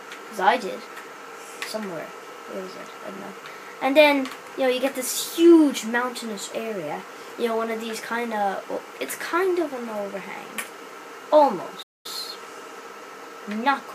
Because I did. Somewhere. was it? I don't know. And then, you know, you get this huge mountainous area. You know, one of these kind of, well, it's kind of an overhang. Almost. Not